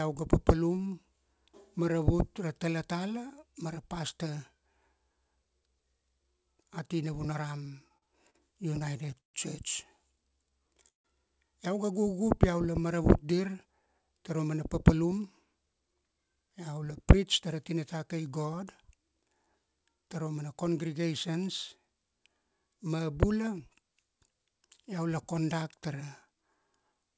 iau ga papalum, maravut ra talatala mara pastor, ati Navunaram, United Church. Iau ga gugu pi iau la maravut dir, tara umana papalum, iau la preach tara tinata kai God, tara umana congregations ma bula, iau la conduct tara